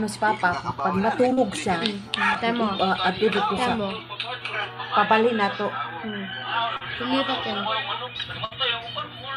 si Papa, pag natulog siya, Temo. at dito ko siya. Papalin na to. Hmm. Lumipat yan.